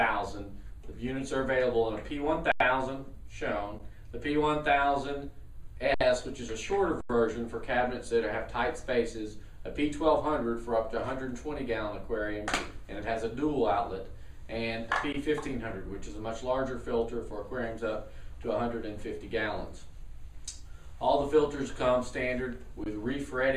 The units are available in a P1000, shown, the P1000S, which is a shorter version for cabinets that have tight spaces, a P1200 for up to 120 gallon aquariums, and it has a dual outlet, and P1500, which is a much larger filter for aquariums up to 150 gallons. All the filters come standard with reef ready,